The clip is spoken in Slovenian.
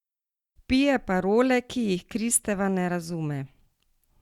Vpije parole, ki jih Kristeva ne razume.